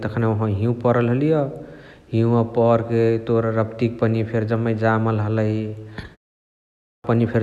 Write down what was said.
तखानही ओहवा हिउ परल हलिय हिउवा परके पनिया फेरी जम्मा जामल हलइ । पनिया फेरी